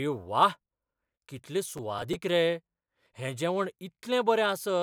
व्वा! कितलें सुवादीक रे, हें जेवण इतलें बरें आसत